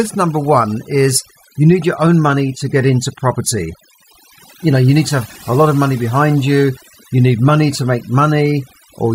myth number one is you need your own money to get into property. You know, you need to have a lot of money behind you. You need money to make money, or